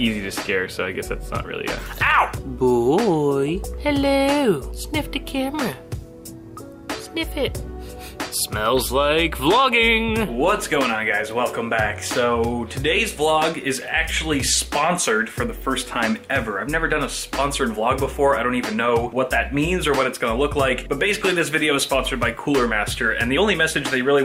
easy to scare, so I guess that's not really a... Ow! Boy. Hello. Sniff the camera. Sniff it. Smells like vlogging. What's going on guys? Welcome back. So today's vlog is actually sponsored for the first time ever. I've never done a sponsored vlog before. I don't even know what that means or what it's gonna look like. But basically this video is sponsored by Cooler Master and the only message they really